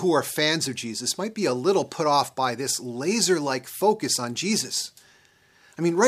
who are fans of Jesus might be a little put off by this laser like focus on Jesus. I mean, right